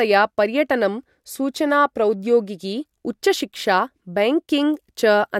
पर्यटनं, सूचना प्रौद्योगिकी, उच्चशिक्षा, बैंकिंग् च